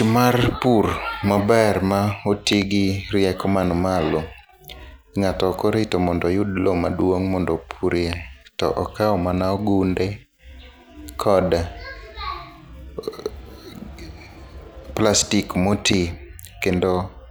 mar pur maber ma otigi rieko man malo. Ngáto ok orito mondo oyud lowo maduong' mondo opurie. To okawo mana ogunde kod plastic moti kendo